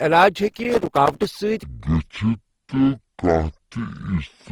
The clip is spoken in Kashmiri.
علاج ہیکِہ رُکاوٹہٕ سۭتۍ گٔژِھتھ، تہٕ کانہہ تِہ